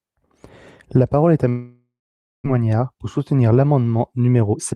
La parole est à Moignard, pour soutenir l’amendement numéro sept